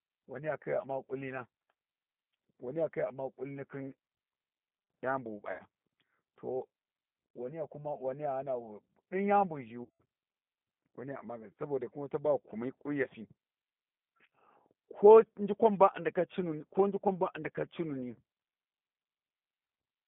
waniya khiya u'ma kullina wani ya yakhiya u'ma kullini khin yani bu wu p'aya. To waniya kuma wani ya ghana bu ɗin yani bu ghi zhiwi, waniya u'ma saboda khin we ba ghi kummi kunyasi ko njukwan ba a ndaka cinuni, ko njukwa ba a ndaka cinu ni